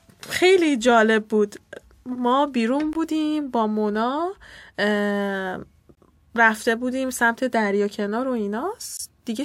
خیلی جالب بود ما بیرون بودیم با مونا رفته بودیم سمت دریا کنار و ایناست دیگه